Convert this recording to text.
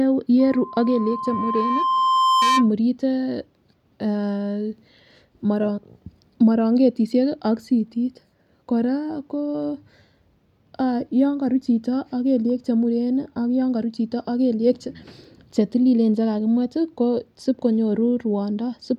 yeru ak kelyek chemuren nii koimurite eh moro morongetishek ak sitit, Koraa ko yon korur chito ak kelyek chemuren nii ak yon korur chito ak kelyek chetililen chekakimwet tii ko sib konyoru ruondo